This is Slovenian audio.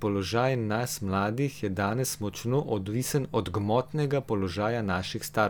položaj nas mladih je danes močno odvisen od gmotnega položaja naših